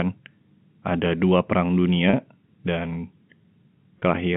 kan? Ada dua perang dunia dan kelahiran